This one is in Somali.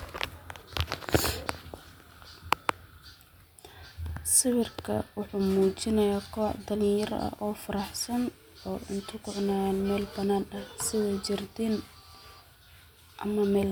Siwirka muxumujinaya qoox dalinyara ah oo faraxsan, oo cunta kucunayan mel banan ah, sidha jirdiin ama mel